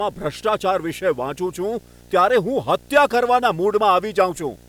ભ્રષ્ટાચાર વિશે વાંચું છું ત્યારે હું હત્યા કરવાના મૂડમાં આવી જાઉં છું.